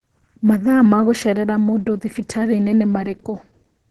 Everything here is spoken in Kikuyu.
Mathaa ma gũcerera mũndũ thibitarĩ-inĩ nĩ marĩkũ